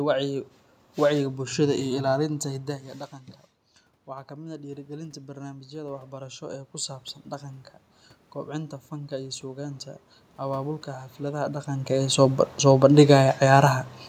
wacyiga bulshada iyo ilaalinta hiddaha iyo dhaqanka. Waxaa ka mid ah dhiirrigelinta barnaamijyada waxbarasho ee ku saabsan dhaqanka, kobcinta fanka iyo suugaanta, abaabulka xafladaha dhaqanka ee soo bandhigaya ciyaaraha,